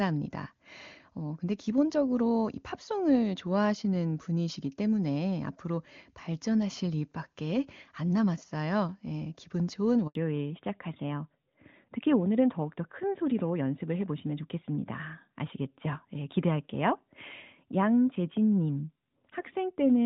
감사합니다. 어, 근데 기본적으로 이 팝송을 좋아하시는 분이시기 때문에 앞으로 발전하실 일밖에 안 남았어요. 예, 기분 좋은 월요일 시작하세요. 특히 오늘은 더욱더 큰 소리로 연습을 해보시면 좋겠습니다. 아시겠죠? 예, 기대할게요. 양재진님. 학생 때는